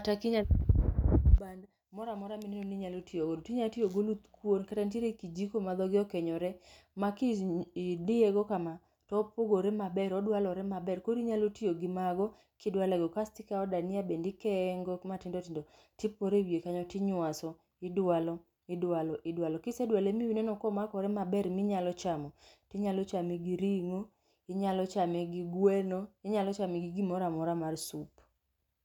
Kata kinyal band moramora mineno ni inyalo tiyogodo. Inyalo tiyo goluth kuon, kata ntiere kijiko magwa gi okenyore. Ma kidiyego kama topogore maber, odwalore maber. Korinyalo tiyo gi mago kidwalego, kastikawo dania bendikengo matindo tindo tipore wiye kanyo tinywaso, idwalo, idwalo, idwalo. Kisedwalo mineno komakore maber minyalo chamo, tinyalo chame gi ring'o, inyalo chame gi gweno, inyalo chame gi gimoramora mar sup.